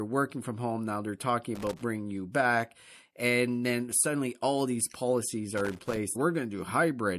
working from home now, they're talking about bringing you back. And then suddenly all these policies are in place. We're going to do hybrid,